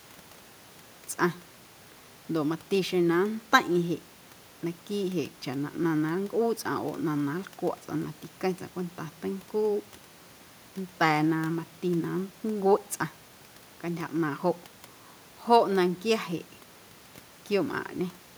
tsꞌaⁿ ndoꞌ mati xeⁿ na nnteiⁿꞌeiⁿ jeꞌ naquiiꞌ jeꞌ chaꞌ na ꞌnaⁿ na nncꞌuu tsꞌaⁿ oo ꞌnaⁿ na nlcwaꞌ tsꞌaⁿ na tiqueⁿ tsꞌaⁿ cwenta teincuuꞌ nnda̱a̱ na mati na nncueꞌ tsꞌaⁿ cantyja ꞌnaaⁿꞌ joꞌ, joꞌ na nquia jeꞌ quiooꞌmꞌaⁿꞌñe.